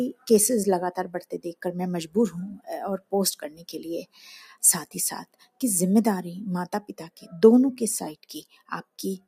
cases लगातार बढ़ते देखकर मैं मजबूर हूँ और पोस्ट करने के लिए साथ ही साथ कि जिम्मेदारी माता पिता के दोनों के साइड की आपकी